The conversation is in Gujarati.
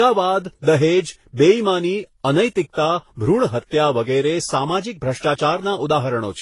સગાવાદ, દહેજ, બેઈમાની, અનૈતિકતા, ભૃણહત્યા વગેરે સામાજીક ભ્રષ્ટાચારના ઉદાહરણો